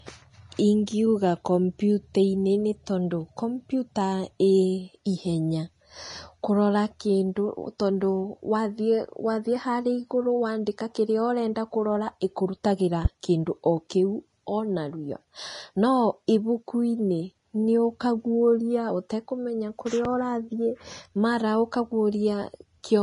Ingiuga kompiuta-inĩ, nĩ tondũ, kompiuta ĩĩ ihenya kũrora kĩndũ. Tondũ wathiĩ wathiĩ harĩa igũrũ wandĩka kĩrĩa ũrenda kũrora, ĩkũrutagĩra kĩndũ o kĩu ona rua. No ibuku-inĩ, nĩ ũkaguũria, ũtekũmenya kũrĩa ũrathiĩ, mara ũkaguũria kĩongo